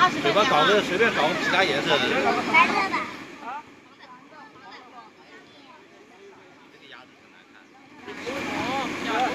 二十。嘴巴搞的随便搞个其他颜色的。白色的。啊。黄的。黄的。黄的。这个鸭子很难看。哦，